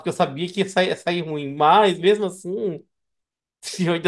porque eu sabia que ia sair, ia sair ruim. Mas mesmo assim. Sim, eu ainda,